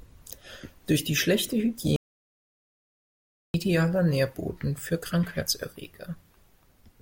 Durch die schlechte Hygiene idealer Nährboden für Krankheitserreger.